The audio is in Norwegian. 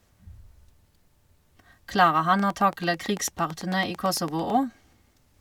Klarer han å takle krigspartene i Kosovo òg?